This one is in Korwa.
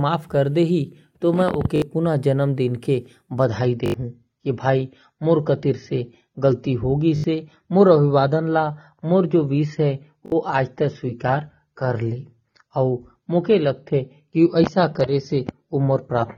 करे के बाद ओके पुनः जन्मदिन के बधाई देहु और अभिवादन कर